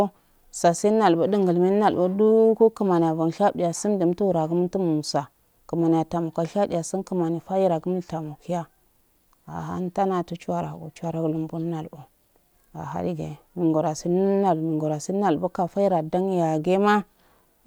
sasinnaso bundline nalbo duk gu kunani yaban shadiyasun ndam turagu umtumsa kuman yakam shadiyasun kumani fairagun kumul tamodiya aha dige ngoro asin asi nnalu